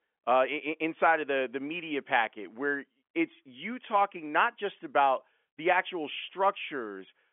uh, inside of the, the media packet where it's you talking not just about the actual structures